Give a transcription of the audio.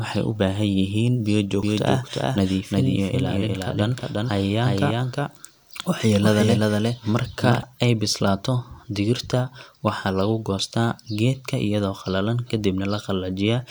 waxay u baahan yihiin biyo joogto ah, nadiifin iyo ilaalin ka dhan ah cayayaanka waxyeellada leh. Marka ay bislaato, digirta waxaa laga goostaa geedka iyadoo qalalan kadibna la qallajiyaa